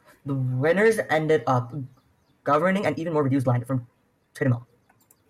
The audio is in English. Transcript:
The "winners" ended up governing an even more reduced land from Chidima.